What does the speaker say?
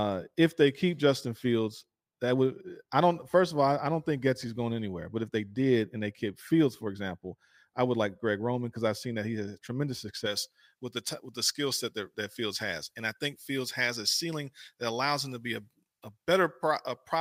if they keep Justin Fields, that would I don't first of all, I don't think Getsy's going anywhere. But if they did and they kept Fields, for example, I would like Greg Roman because I've seen that he has tremendous success with the t- with the skill set that, that Fields has. And I think Fields has a ceiling that allows him to be a, a better pro- a